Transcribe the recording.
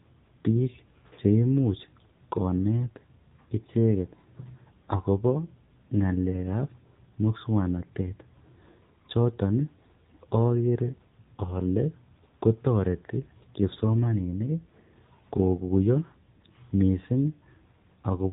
biik chekamach koneet icheket ak kobo ngalekab muswoknotet choton okere olee kotoreti kipsomaninik kokuiyo mising akobo